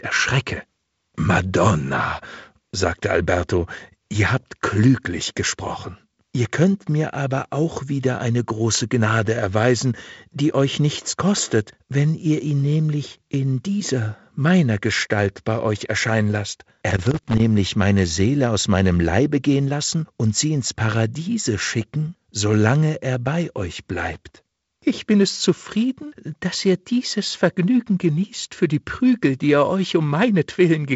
erschrecke. Madonna, sagte Alberto, ihr habt klüglich gesprochen. Ihr könnt mir aber auch wieder eine große Gnade erweisen, die euch nichts kostet, wenn ihr ihn nämlich in dieser meiner Gestalt bei euch erscheinen lasst. Er wird nämlich meine Seele aus meinem Leibe gehen lassen und sie ins Paradiese schicken, solange er bei euch bleibt. Ich bin es zufrieden, dass ihr dieses Vergnügen genießt für die Prügel, die er euch um meinetwillen